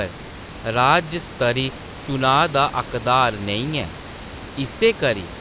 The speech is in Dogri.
चंडीगढ़ राज्ज स्तरी चनांऽ दा हकदार नेईं ऐ। इस्सै करी